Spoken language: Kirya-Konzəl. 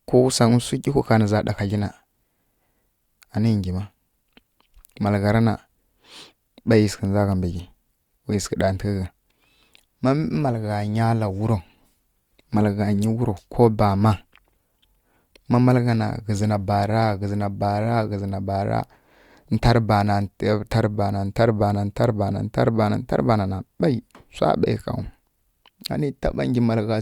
ko wusangyi wsu gyiwhǝ ɦaa nǝ za ɗa haglina ani ngyima malǝgharana ɓaiyi sǝghǝn ndzagha mbǝghi wi slughlujn ɗantǝghe gha ma malǝgha ngyi wuro kobama ma mǝlanvya na ghezi na bara ghǝzina bara ghǝzina bara ntarǝ bana ntarǝ bana ntarǝ bana ntarǝ bana na ɓei wsa ɓei ɦaaw ani taɓa ngyi mǝlagha